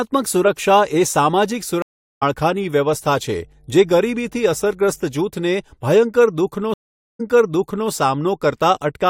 સુરક્ષા એ સામાજિક સુરક્ષા માળખાની વ્યવસ્થા છે, જે ગરીબીથી અસરગ્રસ્ત જૂથને ભયંકર દુઃખનો સામનો કરતા અટકાવે